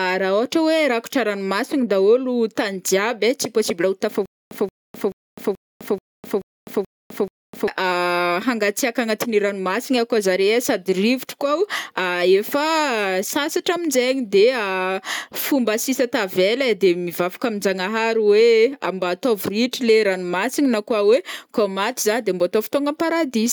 Ra ôhatra oe rakotra ranomasina dahôlo tany jiaby ai tsy possible ho tafavoaka ai hangatsiaka agnatin'ny ranomasigna akao zare ai sady rivotro kô efa sasatra amizegny de fomba sisa tavela ai de mivavaka aminjagnahary oe mba atôvy ritra le ranomasingy na koa oe kô maty za de mba atôvy tônga am-paradisa.